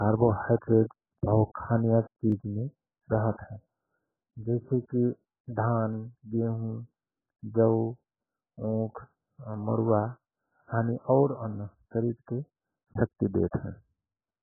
कार्बोहाड्रेट भव खानिया चिजके रहत है । जैसे कि धान, गेहुं, जौ, उँख, मणुवा हानी औ अन्न शरीरके शक्ति देत हयं ।